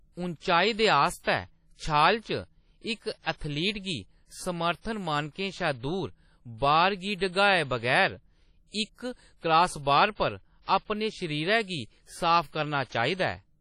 ऊचाई दे आस्तै छाल च, इक एथलीट गी समर्थन मानकें शा दूर बार गी डगाए बगैर इक क्रासबार पर अपने शरीरै गी साफ करना चाहिदा ऐ।